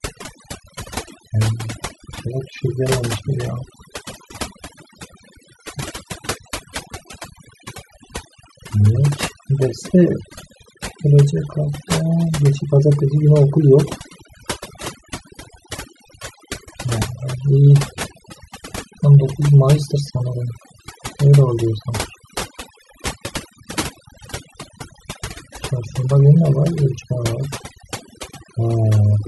yani, inşallah düşük vermemiştir ya. Bilmiyorum ki. Derste gelecek hafta geçip pazartesi günü okul yok. Ha, iyi. 19 Mayıs'tır sanırım. Öyle oluyor sanki. Çarşamba günü ne var? Ölçme var. Ha,